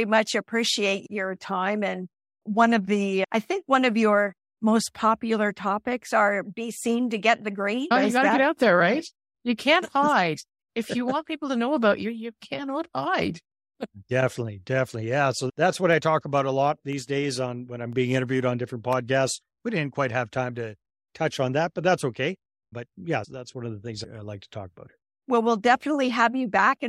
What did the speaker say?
much appreciate your time. And one of the, I think one of your most popular topics are be seen to get the green. Oh, you got to get out there, right? You can't hide if you want people to know about you, you cannot hide. definitely, definitely. Yeah. So that's what I talk about a lot these days on when I'm being interviewed on different podcasts. We didn't quite have time to touch on that, but that's okay. But yeah, that's one of the things I like to talk about. Well, we'll definitely have you back in